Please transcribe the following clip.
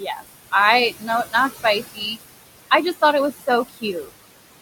Yes. I no not spicy. I just thought it was so cute.